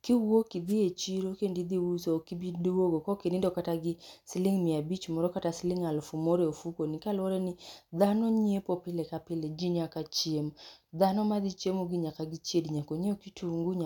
Kiwuok idhi e chiro kendo idhi uso ,ok ibi duogo kokinindo kata siling' miya abich moro kata siling' aluf moro re ofukoni. Kaluwore ni dhano nyiepo pile ka pile. Ji nyaka chiem. Dhano madhi chiemo gi nyaka gichiedi. Nyaka onyiew kitunguu,